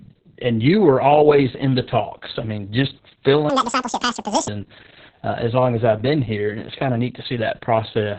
and you were always in the talks. I mean, just filling that discipleship pastor position uh, as long as I've been here, and it was kind of neat to see that process